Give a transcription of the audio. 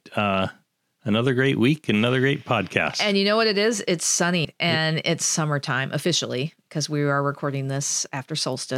uh, another great week, another great podcast. And you know what it is? It's sunny and it's summertime officially because we are recording this after solstice.